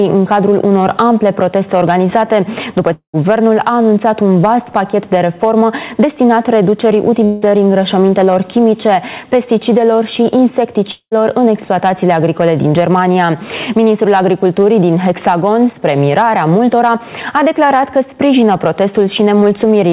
în cadrul unor ample proteste organizate, după guvernul a anunțat un vast pachet de reformă destinat reducerii utilizării îngrășămintelor componentelor chimice, pesticidelor și insecticidelor în exploatațiile agricole din Germania. Ministrul Agriculturii din Hexagon, spre mirarea multora, a declarat că sprijină protestul și nemulțumirile